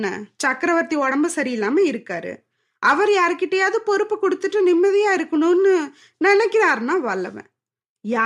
என்ன சக்கரவர்த்தி உடம்பு சரியில்லாம இருக்காரு அவர் யாருக்கிட்டையாவது பொறுப்பு கொடுத்துட்டு நிம்மதியா இருக்கணும்னு நினைக்கிறாருன்னா வல்லவன்